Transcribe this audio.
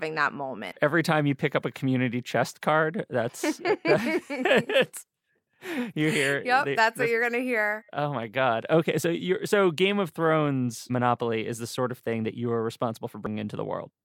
that moment. Every time you pick up a community chest card, that's, it's, you hear? Yep, that's what you're gonna hear. Oh my god. Okay, so you so Game of Thrones Monopoly is the sort of thing that you are responsible for bringing into the world.